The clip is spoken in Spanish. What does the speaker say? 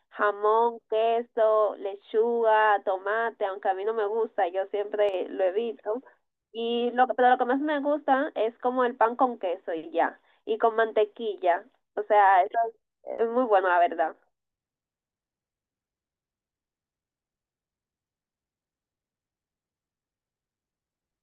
jamón, queso, lechuga, tomate, aunque a mí no me gusta, yo siempre lo evito. Y lo que, pero lo que más me gusta es como el pan con queso y ya, y con mantequilla. O sea, eso es es muy bueno, la verdad.